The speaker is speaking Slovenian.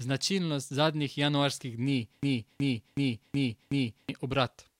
Značilnost zadnjih januarskih dni obrat.